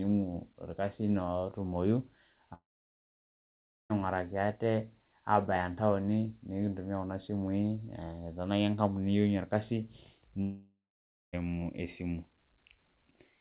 kinining'u ilkasin ootumoyu, aing'uraki ate aabaya ntaoini, nikintumiya kuna simui, tanaa ake enkampuni niyeunye ilkasi, esimu.